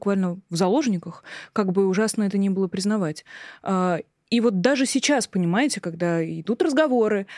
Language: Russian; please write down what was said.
буквально в заложниках, как бы ужасно это ни было признавать. А, и вот даже сейчас, понимаете, когда идут разговоры